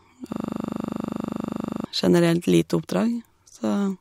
generelt lite oppdrag, så...